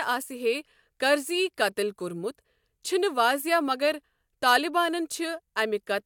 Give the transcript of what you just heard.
آسہے کرزیی قتٕل کوٚرمُت، چھنہٕ واضح مگر طالبانَن چھِ امہِ